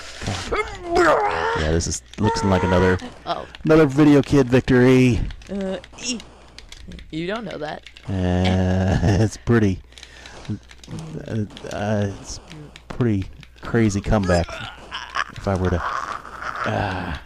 Yeah, this is looks like another oh. another VideoKid victory. Uh, you don't know that. Uh, it's pretty. Uh, uh, it's pretty crazy comeback if I were to. Ah.